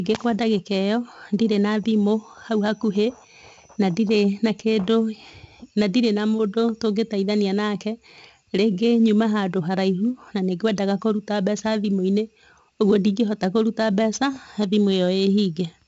rĩngĩ kwa dagĩka ĩyo ndirĩ na thimũ hau hakuhĩ na ndirĩ na kĩndũ, na ndirĩ na mũndũ tũngĩteithania nake, rĩngĩ nyuma handũ haraihu na nĩngwendaga kũruta mbeca thimũ-inĩ, ũguo ndingĩhota kũruta mbeca thimũ ĩyo ĩhinge.